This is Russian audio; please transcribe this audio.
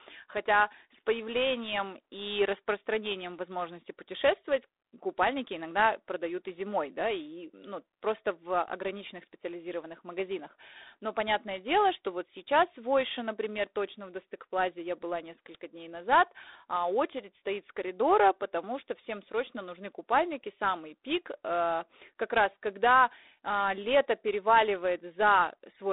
Хотя с появлением и распространением возможности путешествовать купальники иногда продают и зимой, да, и, ну, просто в ограниченных специализированных магазинах. Но понятное дело, что вот сейчас в Ойше, например, точно в Достекплазе я была несколько дней назад, а очередь стоит с коридора, потому что всем срочно нужны купальники, самый пик, э, как раз когда э, лето переваливает за свой